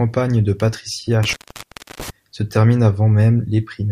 campagne de Patricia se termine avant même les primaires.